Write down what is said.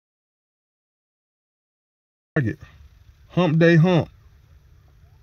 Target. Hump day hump.